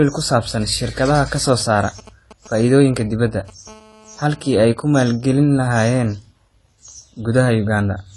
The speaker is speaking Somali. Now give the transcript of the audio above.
ku saabsan shirkadaha ka soo saara faa'iidooyin dibadda, halkii ay ku maalgelin lahaayeen gudaha Uganda.